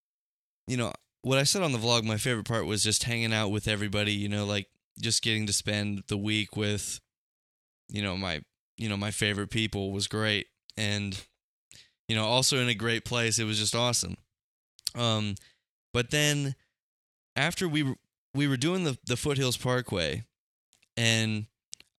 you know, what I said on the vlog, my favorite part was just hanging out with everybody, you know, like just getting to spend the week with, you know, my you know my favorite people was great and you know also in a great place it was just awesome um but then after we were, we were doing the the foothills parkway and